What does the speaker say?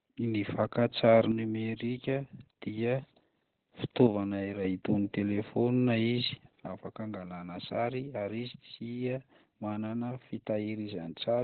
Ny fakan-tsary nomerika dia fitaovana iray toy ny telefaonina izy, afaka angalana sary ary izy tsia manana fitahirizan-tsary